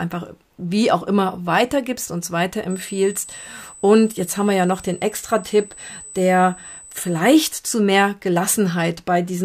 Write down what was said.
einfach wie auch immer weitergibst, uns weiterempfiehlst. Und jetzt haben wir ja noch den Extra-Tipp, der vielleicht zu mehr Gelassenheit bei diesen